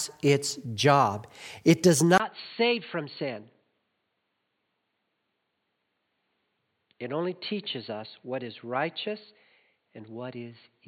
its job. It does not save from sin, it only teaches us what is righteous and what is